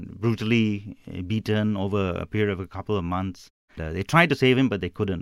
brutally uh, beaten over a period of a couple of months. Uh, they tried to save him, but they couldn't.